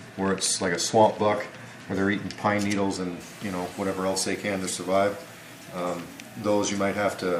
where it's like a swamp buck where they're eating pine needles and you know whatever else they can to survive. Um, those you might have to